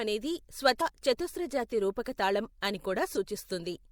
అనేది స్వతహాగా చతుస్ర జాతి రూపక తాళం అని కూడా సూచిస్తుంది.